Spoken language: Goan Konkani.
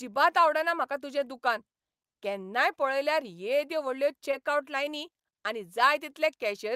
अजिबात आवडना म्हाका तुजें दुकान, केन्नाय पळयल्यार येद्यो व्हडल्यो चेकआवट लायनी आनी जाय तितले कॅशियरच